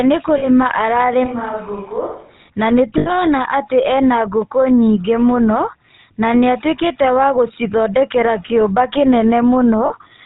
nĩ kũrĩma ararĩma ngũkũ na nĩ tũrona atĩ ena ngũkũ nyingĩ mũno, na nĩ atuĩkĩte wa gũcithondekera kĩũmba kĩnene mũno,